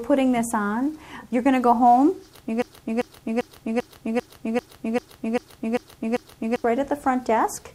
putting this on. You're going to go home. You're going right at the front desk,